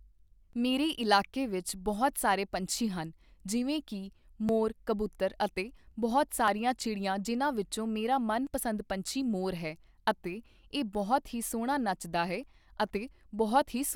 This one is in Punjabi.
ਮੇਰੇ ਇਲਾਕੇ ਵਿੱਚ ਬਹੁਤ ਸਾਰੇ ਪੰਛੀ ਹਨ ਜਿਵੇਂ ਕਿ ਮੋਰ ਕਬੂਤਰ ਅਤੇ ਬਹੁਤ ਸਾਰੀਆਂ ਚਿੜੀਆਂ ਜਿਨ੍ਹਾਂ ਵਿੱਚੋਂ ਮੇਰਾ ਮਨਪਸੰਦ ਪੰਛੀ ਮੋਰ ਹੈ ਅਤੇ ਇਹ ਬਹੁਤ ਹੀ ਸੋਹਣਾ ਨੱਚਦਾ ਹੈ ਅਤੇ ਬਹੁਤ ਹੀ